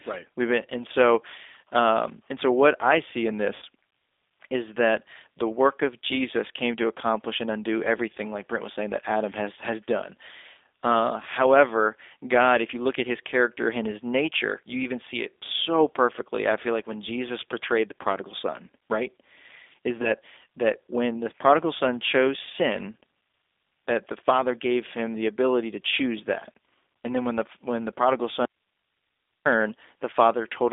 Right. We've been, and so, um, and so what I see in this is that the work of Jesus came to accomplish and undo everything, like Brent was saying, that Adam has has done. Uh, however, God, if you look at his character and his nature, you even see it so perfectly. I feel like when Jesus portrayed the prodigal son, right? Is that that when the prodigal son chose sin, that the father gave him the ability to choose that. And then when the when the prodigal son return, the father totally